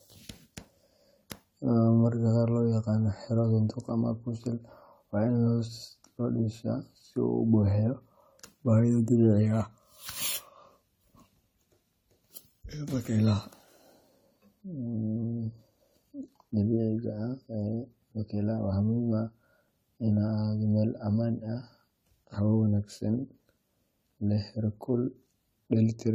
Waxaa muhiim ah in uu ahaado meel ammaan ah, hawo wanaagsan leh, heerkul dheellitiran.